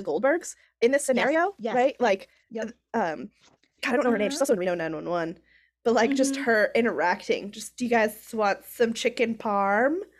Goldbergs in this scenario. Yes. yes. Right? Like yeah. um God, I don't know her uh... name. She's also in Reno 911. But like mm-hmm. just her interacting. Just do you guys want some chicken parm?